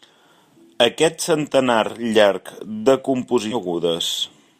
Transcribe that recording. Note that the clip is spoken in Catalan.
Aquest centenar llarg de composicions desconegudes.